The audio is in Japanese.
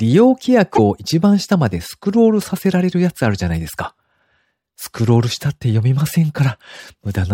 利用規約を一番下までスクロールさせられるやつあるじゃないですか。スクロールしたって読みませんから、無駄な